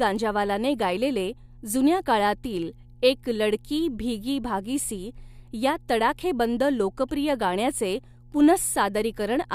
गांजावालाने गायलेले जुन्या काळातील एक लड़की भीगी भागीसी या तडाखेबंद लोकप्रिय गाण्याचे पुनहसादरीकरण